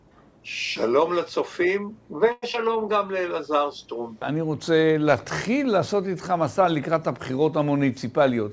שלום לצופים, ושלום גם לאלעזר שטרום. אני רוצה להתחיל לעשות איתך מסע לקראת הבחירות המוניציפליות.